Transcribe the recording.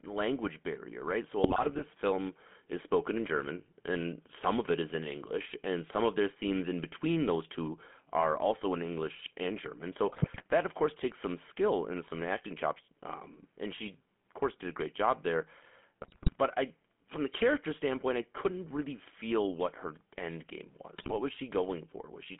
language barrier, right? So a lot of this film is spoken in German, and some of it is in English, and some of their scenes in between those two are also in English and German. So that, of course, takes some skill and some acting chops. Um, and she, of course, did a great job there. But I, from the character standpoint, I couldn't really feel what her end game was. What was she going for? Was she